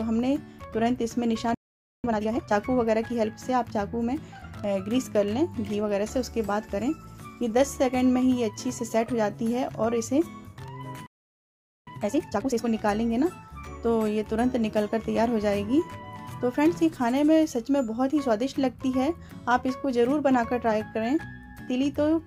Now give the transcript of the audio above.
हमने तुरंत इसमें निशान बना दिया है चाकू वगैरह की हेल्प से आप चाकू में ग्रीस कर लें घी वगैरह से उसके बाद करें ये 10 सेकंड में ही ये अच्छी से सेट हो जाती है और इसे ऐसे चाकू से इसको निकालेंगे ना तो ये तुरंत निकल कर तैयार हो जाएगी तो फ्रेंड्स ये खाने में सच में बहुत ही स्वादिष्ट लगती है आप इसको ज़रूर बनाकर ट्राई करें तिली तो